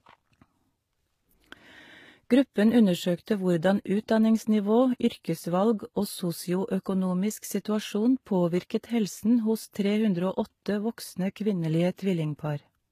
Gruppen undersøkte hvordan utdanningsnivå, yrkesvalg og sosioøkonomisk situasjon påvirket helsen hos 308 voksne kvinnelige tvillingpar.